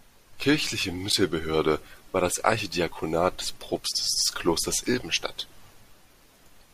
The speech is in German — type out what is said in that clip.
Kirchliche Mittelbehörde war das Archidiakonat des Propstes des Klosters Ilbenstadt.